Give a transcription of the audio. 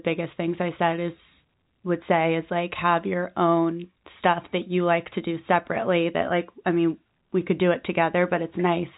biggest things i said is would say is like have your own stuff that you like to do separately that like i mean we could do it together, but it's nice,